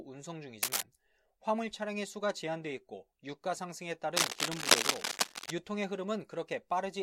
운송 중이지만 화물 차량의 수가 제한돼 있고 유가 상승에 따른 기름 부족으로 유통의 흐름은 그렇게 빠르지